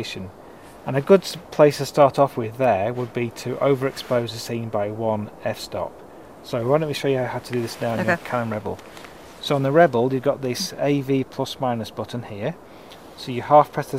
And a good place to start off with there would be to overexpose the scene by one f-stop. So why don't we show you how to do this now okay. in your Canon Rebel. So on the Rebel you've got this AV plus minus button here. So you half press the,